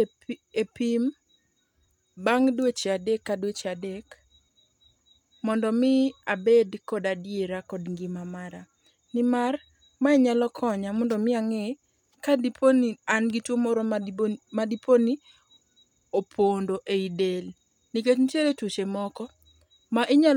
e pim bang' dweche adek ka dweche adek mondo mi abed kod adiera kod ngima mara. Nimar ma nyalo konya mondo mi ang'e kadiponi an gi tuo moro madiponi opondo ei del. Nikech nitiere tuioche moko ma inyalo